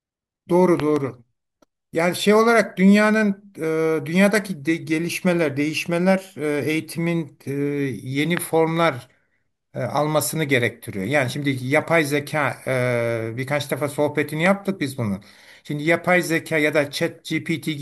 doğru doğru. Yani şey olarak dünyanın e, dünyadaki de- gelişmeler, değişmeler, e, eğitimin e, yeni formlar e, almasını gerektiriyor. Yani şimdi yapay zeka e, birkaç defa sohbetini yaptık biz bunun. Şimdi yapay zeka ya da chat GPT